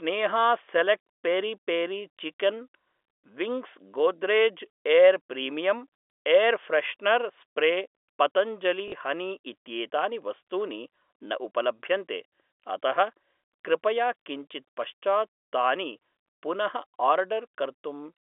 Sneha select peri peri chicken wings Godrej air premium air freshener spray Patanjali honey इत्येतानि वस्तूनि न उपलभ्यन्ते अतः कृपया किञ्चिद् पश्चात् तानि पुनःआर्डर् कर्तुं